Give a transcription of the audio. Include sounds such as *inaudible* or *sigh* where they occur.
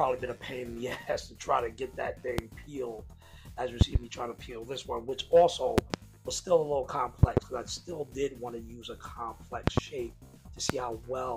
probably been a pain in the *laughs* ass to try to get that thing peeled as you see me trying to peel this one, which also was still a little complex because I still did want to use a complex shape to see how well